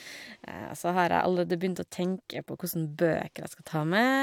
Og så har jeg allerede begynt å tenkte på kossen bøker jeg skal ta med.